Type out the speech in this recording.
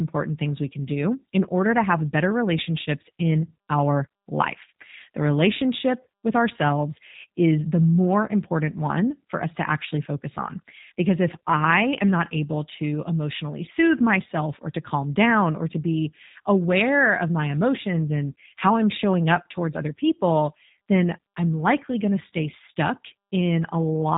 important things we can do in order to have better relationships in our life. The relationship with ourselves is the more important one for us to actually focus on. Because if I am not able to emotionally soothe myself or to calm down or to be aware of my emotions and how I'm showing up towards other people, then I'm likely going to stay stuck in a lot